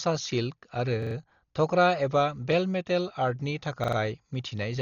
'क'सा silk' आरो 'ढ'करा एबा बेल मेटल' आर्टनि थाखाय मिथिनाय